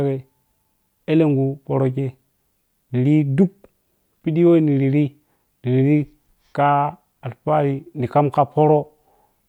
yaweh alenku poro chei niyi duk pidi we niri rhi, niri rhika nikam ka poro,